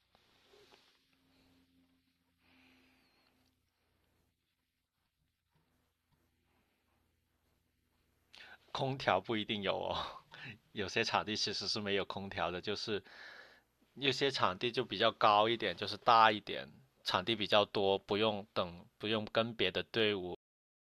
空调不一定有哦，有些场地其实是没有空调的，就是有些场地就比较高一点，就是大一点，场地比较多，不用等，不用跟别的队伍起